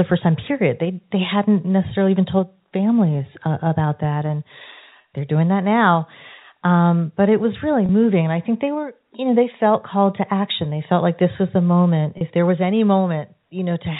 first time. Period. They they hadn't necessarily even told families uh, about that, and they're doing that now. Um, but it was really moving, and I think they were, you know, they felt called to action. They felt like this was the moment. If there was any moment, you know, to